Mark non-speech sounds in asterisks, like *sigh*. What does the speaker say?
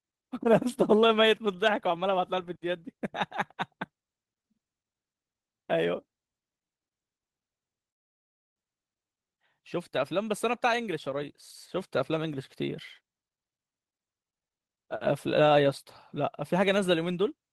*laughs* انا يا اسطى والله ميت من الضحك وعمال ابعت لها الفيديوهات دي ايوه شفت افلام بس انا بتاع انجلش يا ريس شفت افلام انجلش كتير أفل... لا يا اسطى لا في حاجه نازله اليومين دول